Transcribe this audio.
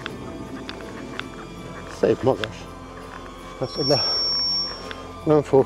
szép magas. Hát oda nem fog